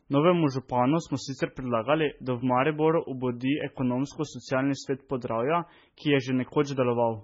Novemu županu smo sicer predlagali, da v Mariboru obudi ekonomsko socialni svet Podravja, ki je že nekoč deloval.